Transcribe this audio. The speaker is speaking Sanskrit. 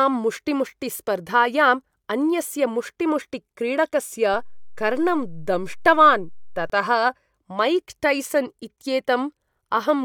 मुष्टीमुष्टिस्पर्धायाम् अन्यस्य मुष्टीमुष्टिक्रीडकस्य कर्णं दंष्टवान् ततः मैक् टैसन् इत्येतम् अहं